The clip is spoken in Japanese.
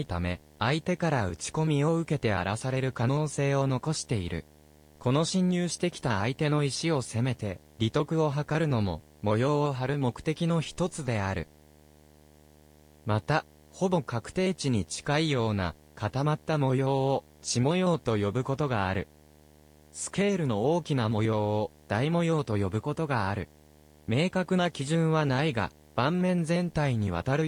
いため、相手から打ち込みを受けて荒らされる可能性を残している。この侵入してきた相手の石を攻めて、利得を図るのも模様を貼る目的の一つである。また、ほぼ確定値に近いような固まった模様を地模様と呼ぶことがある。スケールの大きな模様を大模様と呼ぶことがある。明確な基準はないが、盤面全体にわたる